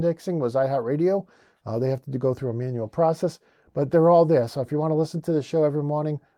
indexing was iHeartRadio. Uh, they have to go through a manual process, but they're all there. So if you want to listen to the show every morning